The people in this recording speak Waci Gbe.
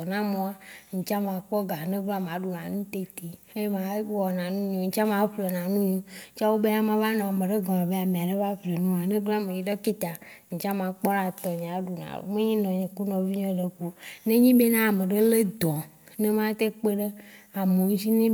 na ameoa ŋtsã ma kpɔ ga ne va ma ɖu lã ŋtete, e ma wɔna nu nyeo, ŋtsã ma ƒle na nu nye wo. Tsã o be na ma va nɔ ameɖe gɔme ne amea ne va ƒle nu, ne gloa me nyi ɖɔkita, ŋtsã ma kpɔna tɔ a ɖuna nu. Me nye nɔ nye ku nɔvio kpo. Ne enyi be na ameɖe ledɔa ne ma te kpeɖe amewo tsi, ne enyi